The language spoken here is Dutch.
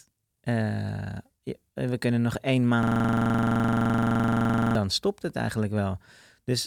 Eh, we kunnen nog één maand dan stopt het eigenlijk wel. Dus